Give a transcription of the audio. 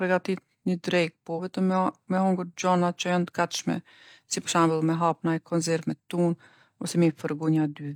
pregaditë një drekë, po vetëm me hongër gjana që janë t'gatshme, si për shembull me hap naj konzervë me tunë, ose mi fërgu nja dy